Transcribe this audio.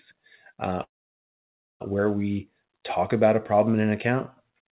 uh, where we talk about a problem in an account,